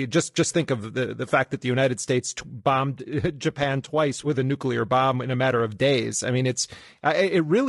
just just think of the, the fact that the United States t- bombed Japan twice with a nuclear bomb in a matter of days. I mean, it's it really